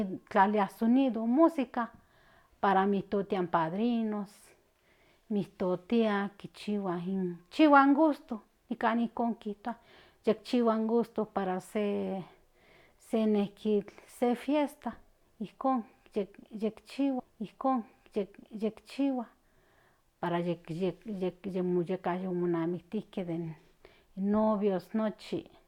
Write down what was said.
tlalia para mitotia in padrinos mitotia chihua in gusto casi ijkon kitua yeka chihua in gusto para se se fiesta ijkon yekchihua para yeka yu monamijtike in novios nochi